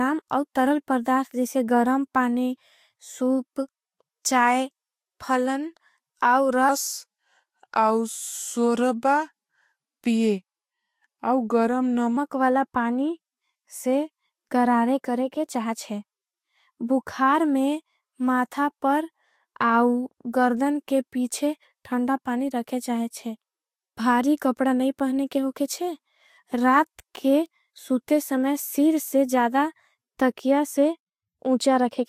आराम आउ तरल परदार्च जीसे। गरम पानी सूप चाय फलन आउ रस आउ सूरबा पियें। आउ गरम नमक वाला पानी से गरारे करें के चाहें छें। बुखार में माथा पर आउ गर्दन के पीछे थंड़ा पानी रखे। चाहें छें भारी कपड़ा नहीं पहने के हो के छें रात के। सूते समय सीर से जदा तकिया से उंच्या रखे